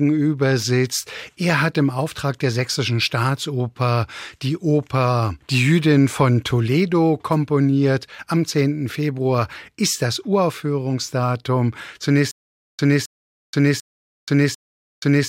gegenüber sitzt. Er hat im Auftrag der Sächsischen Staatsoper die Oper Die Jüdin von Toledo komponiert. Am 10. Februar ist das Uraufführungsdatum. Zunächst